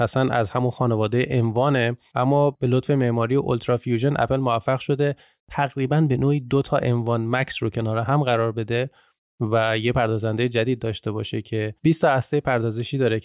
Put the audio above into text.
از همون خانواده اموانه اما به لطف معماری اولترا فیوژن اپل موفق شده تقریبا به نوعی دو تا اموان مکس رو کنار هم قرار بده و یه پردازنده جدید داشته باشه که 20 تا هسته پردازشی داره